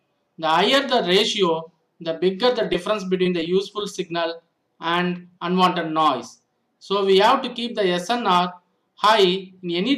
The higher the ratio, the bigger the difference between the useful signal and unwanted noise. So we have to keep the SNR high in any